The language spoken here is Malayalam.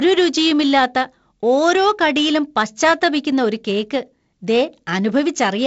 ഒരു രുചിയുമില്ലാത്ത, ഓരോ കടിയിലും പശ്ചാത്തപിക്കുന്ന ഒരു കേക്ക് ദേ അനുഭവിച്ചറിയാം.